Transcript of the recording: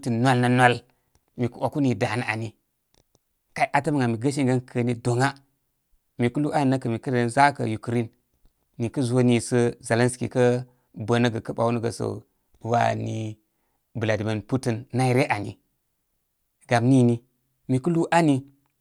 putin nwal nə nwal. Mi kə way kú ni danə ani. Kai atəm ən ami gəsini mi gən kəni doŋa. Mi kə lúú ani nə kə mi kə re zakə ukrin mi kə zo nisə zelenski kə bənə gə kə ɓawnəgə səw wani buladimin putin nay rə ani. Gam nini mi lúú ani,